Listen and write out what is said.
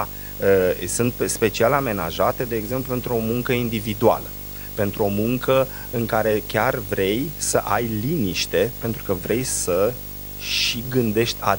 uh, sunt special amenajate, de exemplu, pentru o muncă individuală pentru o muncă în care chiar vrei să ai liniște, pentru că vrei să și gândești